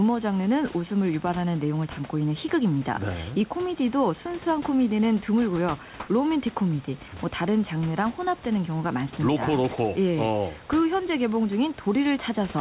유머 장르는 웃음을 유발하는 내용을 담고 있는 희극입니다. 네. 이 코미디도 순수한 코미디는 드물고요. 로맨틱 코미디, 뭐 다른 장르랑 혼합되는 경우가 많습니다. 로코 로코. 예. 어. 그리고 현재 개봉 중인 도리를 찾아서